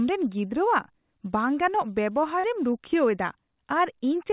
ᱟᱢᱨᱮᱱ ᱜᱤᱫᱽᱨᱟᱣᱟᱜ ᱵᱟᱝ ᱜᱟᱱᱚᱜ ᱵᱮᱣᱦᱟᱨᱮᱢ ᱨᱩᱠᱷᱤᱭᱟᱹᱣ ᱮᱫᱟ ᱟᱨ ᱤᱧ